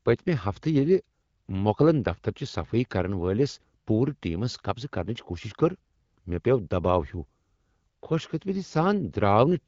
پٔتمہ ہفتہٕ ییٚلہ موکلن دفترٕچ صفٲیی کرن وٲلس پورٕ ٹیمس قبضہٕ کرنٕچ کوشش کٔر، مےٚ پیوٚو دباو ہیُو۔ خوش قسمتی سان درٛاو نہٕ